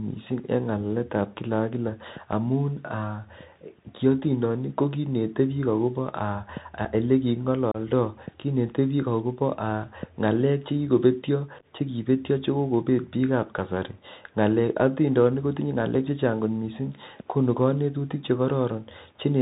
missing' en ngalaletab kila ak kila amun aa kiondindenik ko kinetebik aa akobo aa elekikingololdo kinetebik akobo aa ngalek chekikobetyo ,chekibetyo chekokobet bikab kasari otindonik kotinye ngalek chechang kot missing' konu konetutik chekororon